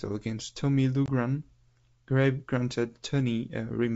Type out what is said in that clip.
against Tommy Loughran, Greb granted Tunney a